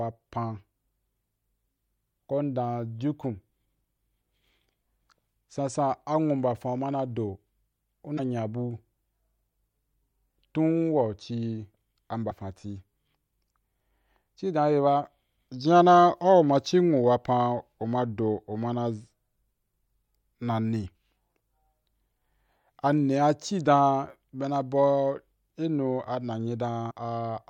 wapan ko mdan jukun sansan anwu mbafan u mana do u na naya bu ton wa u ci a mbafan ti ci dan ye ba jinyana u ma ci nwu wapan u mana do u mana nani, ani a cì dan be na bau ì nu a nanyi dan a